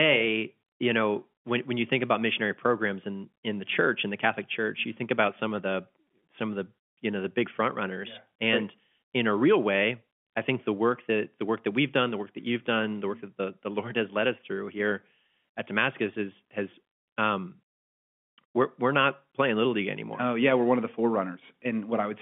today, you know, when, when you think about missionary programs in, in the church, in the Catholic Church, you think about some of the some of the you know the big front runners. Yeah. And right. in a real way, I think the work that the work that we've done, the work that you've done, the work mm-hmm. that the, the Lord has led us through here at Damascus is has um we're we're not playing little league anymore. Oh yeah, we're one of the forerunners in what I would